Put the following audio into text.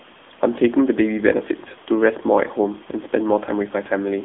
I'm taking the baby benefits to rest more at home and spend more time with my family